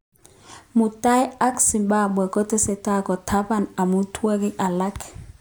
Mutai ak Zimbabwe kotestai kotaban emotunwek alak.